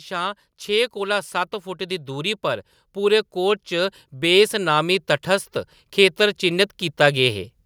शा छे कोला सत्त फुट्ट दी दूरी पर पूरे कोर्ट च बेस नामी तटस्थ खेतर चि'न्नत कीते गे हे।